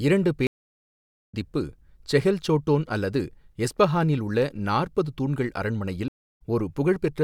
இரண்டு சந்திப்பு Chehel Sotoun அல்லது எஸ்பஹானில் உள்ள நாற்பது தூண்கள் அரண்மனையில் ஒரு புகழ்பெற்ற